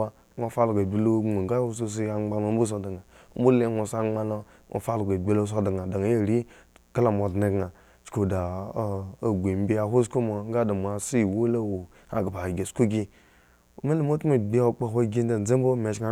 fa also agbi la gbon nga sa si angban lo mbo sa dan mbole nwo sa angban la nwo fa also agbi sa dan dan ya rii kla moa dne kan chuku da ah akhu edye wo sko moa nga da moa se ewu lawo akpaha gi sku gi me lo la utmu agbi kpohwon gi dzedze mbo me shed